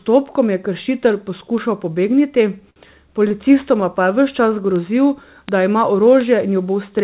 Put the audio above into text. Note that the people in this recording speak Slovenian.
postopkom je kršitelj poskušal pobegniti, policistoma pa je ves čas grozil, da ima orožje in ju bo